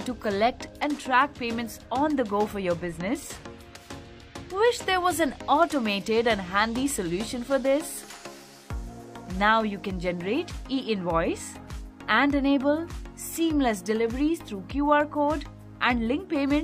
to collect and track payments on the go for your business? Wish there was an automated and handy solution for this? Now you can generate e-invoice and enable seamless deliveries through QR code and link payments